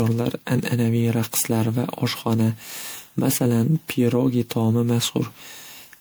an'anaviy raqslar va oshxona masalan pirogi taomi mashxur